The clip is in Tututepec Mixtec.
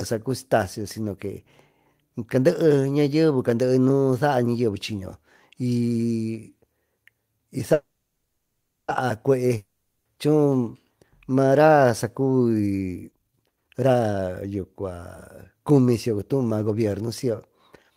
caandee nayeeve cande nuu saa nayeve chiño i saa cueé choo maraa sacubi raa cumi siyo maa gobierno